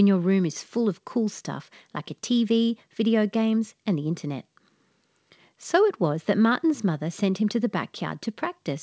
your room is full of cool stuff like a TV, video games, and the internet. So it was that Martin's mother sent him to the backyard to practice,